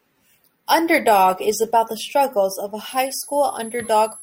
"Underdog" is about the struggles of a high school underdog